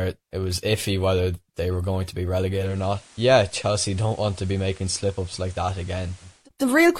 it was iffy whether they were going to be relegated or not. Yeah, Chelsea don't want to be making slip ups like that again the real